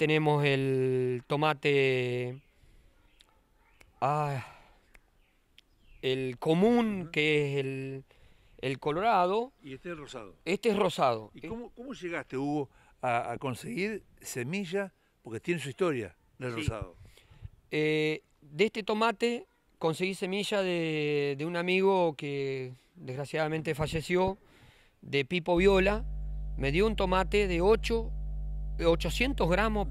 tenemos el tomate... Ah, el común, que es el el colorado. Y este es rosado. Este es rosado. ¿Y cómo, llegaste, Hugo, a, conseguir ...semilla... Porque tiene su historia del rosado. Eh, de este tomate conseguí semilla de, un amigo que desgraciadamente falleció, de Pipo Viola. Me dio un tomate de 8, 800 gramos